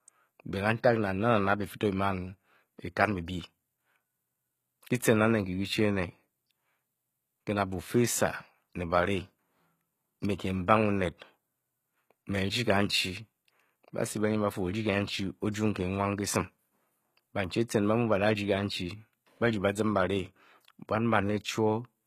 be kantik. nang na nang na byifi to by-kan byi-byi. Kyi-cen na ne nkyi kyi-chi i ene. Ke na bufa esa ne bari, ke ne me kiimbang onet me n-ryi i kanchi. Ba|set be ba|fu, oryi kanchi o-ju ng kiinwa ke esim Banchi etem ba|mu badaryn kanchiBa|ryi ba-ziim bari. Bwan bone chwoo